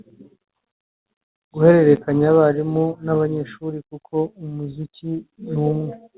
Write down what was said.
guhererekanya abarimu n’abanyeshuri kuko umuziki ni umwe